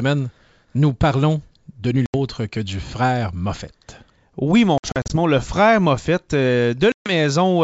semaine, nous parlons de nul autre que du frère Moffett. Oui, mon cher Simon, le frère Moffett euh, de la maison